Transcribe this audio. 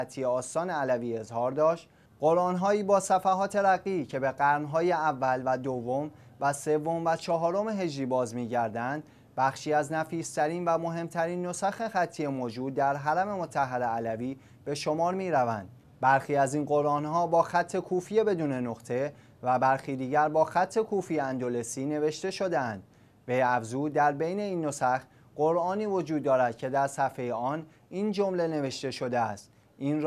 خطی آستان علوی اظهار داشت هایی با صفحات رقی که به های اول و دوم و سوم و چهارم هجری باز میگردند بخشی از نفیسترین و مهمترین نسخ خطی موجود در حرم متحر علوی به شمار می روند. برخی از این قرآن ها با خط کوفی بدون نقطه و برخی دیگر با خط کوفی اندلسی نوشته شدهاند. به افزود در بین این نسخ قرآنی وجود دارد که در صفحه آن این جمله نوشته شده است این